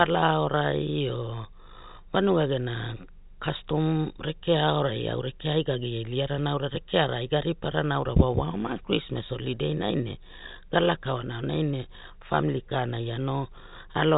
pala aorai or vanuga gena custom reka aorai rekea ai ga gia iligarana aura rekeara aiga riparana aura wa wa oma krismas holiday nai ne ga laka oana aonai ne famili ka na la no